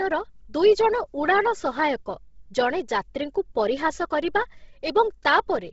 ଦୁଇ ଜଣ ଉଡ଼ାଣ ସହାୟକ ଜଣେ ଯାତ୍ରୀଙ୍କୁ ପରିହାସ କରିବା ଏବଂ ତା'ପରେ